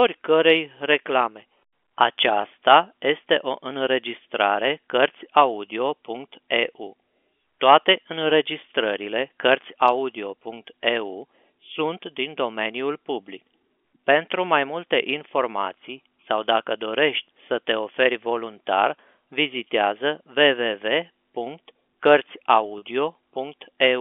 oricărei reclame. Aceasta este o înregistrare cărțiaudio.eu. Toate înregistrările cărțiaudio.eu sunt din domeniul public. Pentru mai multe informații sau dacă dorești să te oferi voluntar, vizitează www.cărțiaudio.eu.